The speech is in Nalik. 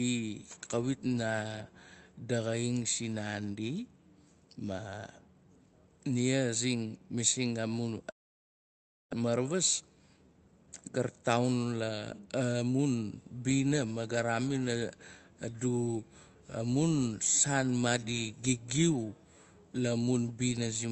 di kawit na daxaing sin naandi. Ma nia zing masing maravas. gar taun la mun bina ma ga raamin adu amun saan maadi gigiu la mun bina